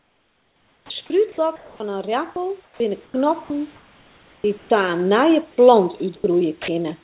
De sprútgatten fan in ierappel binne knoppen dy't ta in nije plant útgroeie kinne.